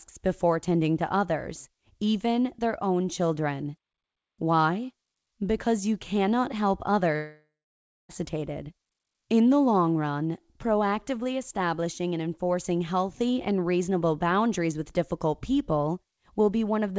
before tending to others, even their own children. Why? Because you cannot help others incapacitated. In the long run, proactively establishing and enforcing healthy and reasonable boundaries with difficult people will be one of the